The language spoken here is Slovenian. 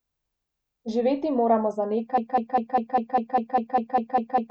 Živeti moramo za nekaj,